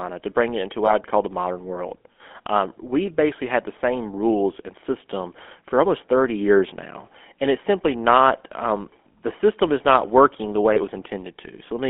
to bring it into what I'd call the modern world. Um, we've basically had the same rules and system for almost 30 years now, and it's simply not. Um, the system is not working the way it was intended to. So let me